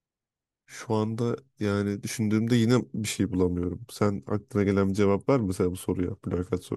Şu anda yani düşündüğümde yine bir şey bulamıyorum. Sen aklına gelen bir cevap var mı mesela bu soruya? Mülakat